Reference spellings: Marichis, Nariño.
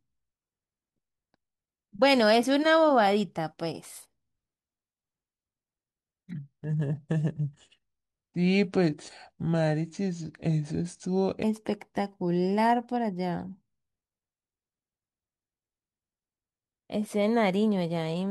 Bueno, es una bobadita, pues. Sí, pues, Marichis, eso estuvo espectacular por allá. Eso en Nariño, allá en,